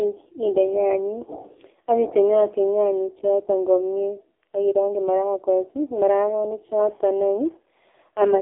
inde nyanyik ak ityony atyony nyanyik choton komie ak irongyi marakwek ih marakonik choton any ih